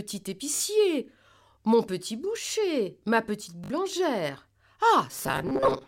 petit épicier, mon petit boucher, ma petite boulangère. Ah. Ça non.